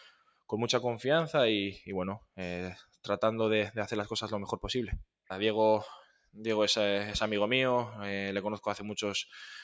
con mucha confianza y, bueno, tratando de, hacer las cosas lo mejor posible. Diego Diego es, amigo mío, eh, le conozco hace muchos,